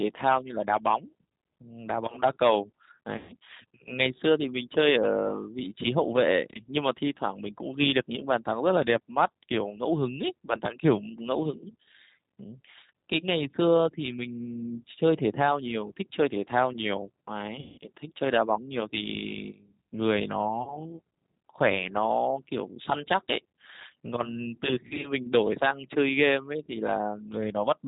thể thao như là đá bóng ừ, đá bóng đá cầu đấy ngày xưa thì mình chơi ở vị trí hậu vệ nhưng mà thi thoảng mình cũng ghi được những bàn thắng rất là đẹp mắt kiểu ngẫu hứng ấy bàn thắng kiểu ngẫu hứng Ừ. cái ngày xưa thì mình chơi thể thao nhiều thích chơi thể thao nhiều đấy thích chơi đá bóng nhiều thì người nó khỏe nó kiểu săn chắc ấy còn từ khi mình đổi sang chơi game ấy thì là người nó bắt